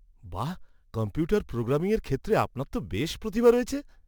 বাহ! কম্পিউটার প্রোগ্রামিংয়ের ক্ষেত্রে আপনার তো বেশ প্রতিভা রয়েছে।